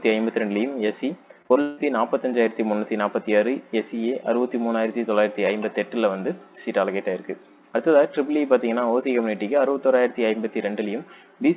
ஐம்பத்தி ரெண்டுலையும் எஸ்சி ஒரு லட்சத்தி நாற்பத்தஞ்சாயிரத்தி முந்நூற்றி நாற்பத்தி ஆறு எஸ்சிஏ e அறுபத்தி மூணாயிரத்தி தொள்ளாயிரத்தி ஐம்பத்தெட்டில் வந்து சீட் அலகேட் ஆயிருக்கு அடுத்ததாக ட்ரிபிள் இ e பார்த்தீங்கன்னா ஓசி கம்யூனிட்டிக்கு அறுபத்தோராயிரத்தி ஐம்பத்தி ரெண்டுலையும் பிசி